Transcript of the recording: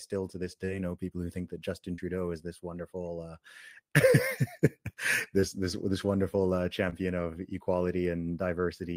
still to this day know people who think that Justin Trudeau is this wonderful, uh, this this this wonderful uh, champion of equality and diversity